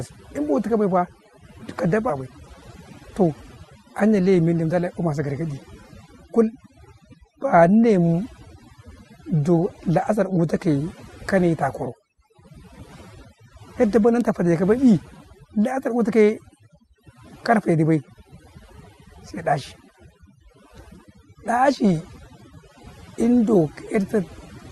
in bautu ka bay faa, ka da bara bay, toh an ye lewan menday na'ya su gar-ga ɗi, kull ban Nne mundo la'asar ita ka yee ne Nnitai a kwarau, wedda ka nan ka fa tafa te ti i la'asar ko ti kaye, kar ka ye di bay sai ɗaci, ɗaci indo ayi ke tuka